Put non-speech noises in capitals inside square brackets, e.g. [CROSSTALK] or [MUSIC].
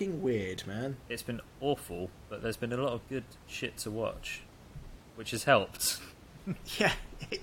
weird, man. It's been awful, but there's been a lot of good shit to watch, which has helped. [LAUGHS] yeah,